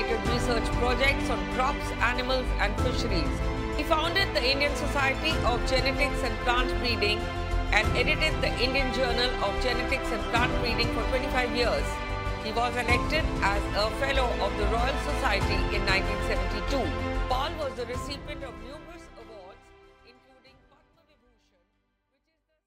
research projects on crops, animals and fisheries. He founded the Indian Society of Genetics and Plant Breeding and edited the Indian Journal of Genetics and Plant Breeding for 25 years. He was elected as a Fellow of the Royal Society in 1972. Pal was the recipient of numerous awards, including Padma Vibhushan, which is the